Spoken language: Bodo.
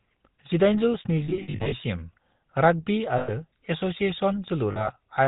1870 जिथाइसिम, राग्बी एस'सिएशन जोलुरा